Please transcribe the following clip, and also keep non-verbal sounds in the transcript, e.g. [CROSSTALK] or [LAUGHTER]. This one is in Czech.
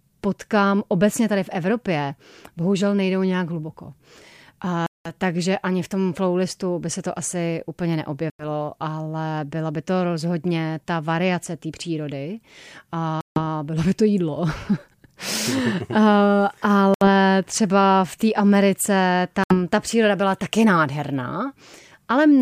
potkám obecně tady v Evropě, bohužel nejdou nějak hluboko. A, takže ani v tom flowlistu by se to asi úplně neobjevilo, ale byla by to rozhodně ta variace té přírody a bylo by to jídlo. uh, [LAUGHS] ale třeba v té Americe tam ta příroda byla taky nádherná, ale